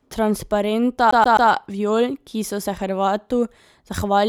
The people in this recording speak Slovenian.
transparenta viol, ki so se Hrvatu zahvalile